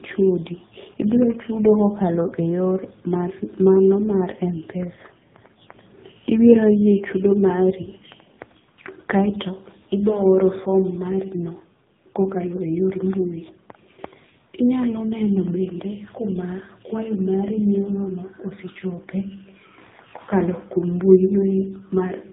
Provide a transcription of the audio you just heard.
ichud. Ibiro chudo kokalo e yor mano mar M-PESA. Ibiro yie chudo mari, kaeto ibooro form marino kokalo e yor mbui. Inyalo neno bende kuma kwayo mari miorono osechope kokalo kuom mbui no mar